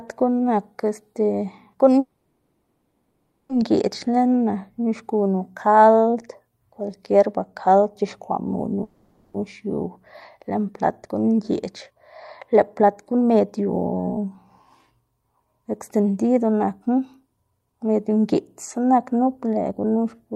guꞌn nak este guꞌn ngeꞌc̲h̲ lën nak guꞌn xgunu kald, kwalkier ba kald c̲h̲ixkwaꞌma gunu xiu lën plat guꞌn ngeꞌc̲h̲, lëꞌ plat guꞌn medio extendido nakna, medio ngeꞌc̲h̲sa nak nup lëꞌ gunu xgunu